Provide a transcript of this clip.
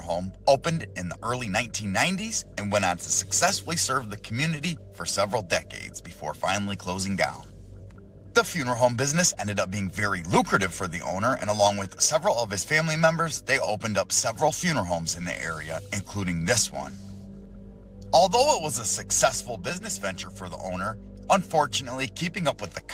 home opened in the early 1990s and went on to successfully serve the community for several decades before finally closing down. The funeral home business ended up being very lucrative for the owner, and along with several of his family members, they opened up several funeral homes in the area, including this one. Although it was a successful business venture for the owner, unfortunately, keeping up with the